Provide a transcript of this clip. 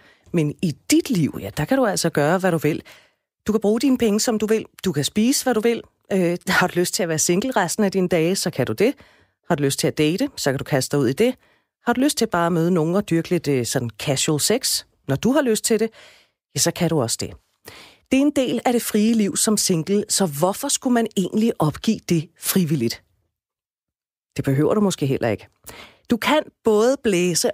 Men i dit liv, ja, der kan du altså gøre, hvad du vil. Du kan bruge dine penge, som du vil. Du kan spise, hvad du vil. Øh, har du lyst til at være single resten af dine dage, så kan du det. Har du lyst til at date, så kan du kaste dig ud i det. Har du lyst til bare at møde nogen og dyrke lidt øh, sådan casual sex, når du har lyst til det, ja, så kan du også det. Det er en del af det frie liv som single, så hvorfor skulle man egentlig opgive det frivilligt? Det behøver du måske heller ikke. Du kan både blæse